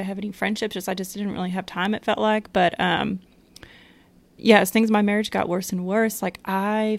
have any friendships. Just I just didn't really have time. It felt like, but um, yeah, as things my marriage got worse and worse, like I